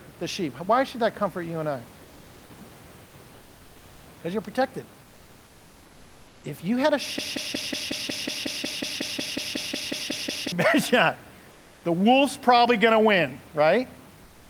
the sheep? Why should that comfort you and I? Because you're protected. If you had a shepherd best shot. The wolf's probably going to win, right?